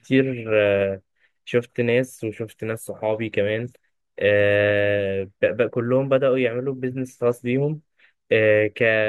كتير آه، شفت ناس وشفت ناس صحابي كمان آه، ب- ب- كلهم بدأوا يعملوا بيزنس خاص بيهم آه،